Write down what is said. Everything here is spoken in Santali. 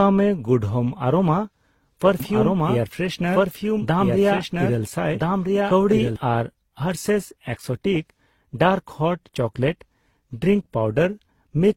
ᱢᱮ good home aroma perfume air freshener ᱫᱟᱢ ᱨᱮᱭᱟᱜᱤᱨᱟᱹᱞᱥᱟᱭ ᱠᱟᱹᱣᱰᱤ ᱟᱨ Hershey's exotic dark hot chocolate drink powder mix